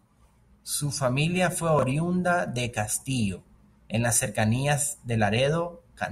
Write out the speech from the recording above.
Su familia fue oriunda de Castillo en las cercanías de Laredo,